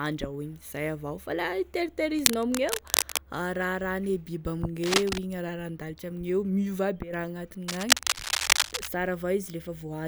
handrahoagny izay avao fa la io tehiterizinao amigneo da araharahane bien amigneo igny, araharahan-dalitry amigneo, miova aby e raha agn'atiny agny, da sara avao izy lefa vo